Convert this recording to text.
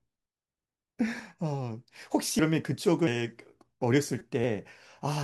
어, 혹시 그러면 그쪽은 이제 어렸을 때, 아,